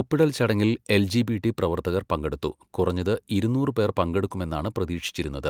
ഒപ്പിടൽ ചടങ്ങിൽ L G B T പ്രവർത്തകർ പങ്കെടുത്തു, കുറഞ്ഞത് ഇരുന്നൂറ് പേർ പങ്കെടുക്കുമെന്നാണ് പ്രതീക്ഷിച്ചിരുന്നത്.